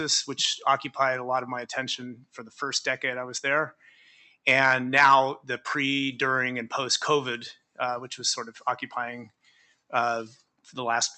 which occupied a lot of my attention for the first decade I was there. And now the pre, during, and post COVID, uh, which was sort of occupying uh, the last